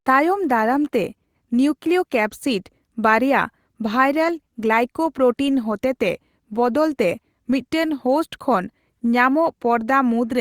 ᱛᱟᱭᱚᱢ ᱫᱟᱨᱟᱢ ᱛᱮ, ᱱᱤᱭᱩᱠᱞᱤᱳᱠᱮᱯᱥᱤᱰ ᱵᱟᱨᱭᱟ ᱵᱷᱟᱭᱨᱟᱞ ᱜᱞᱟᱭᱠᱳᱯᱨᱳᱴᱤᱱ ᱦᱚᱛᱮᱛᱮ ᱵᱚᱫᱚᱞᱛᱮ ᱢᱤᱫᱴᱟᱝ ᱦᱳᱥᱴ ᱠᱷᱚᱱ ᱧᱟᱢᱚᱜ ᱯᱚᱨᱫᱟ ᱢᱩᱫ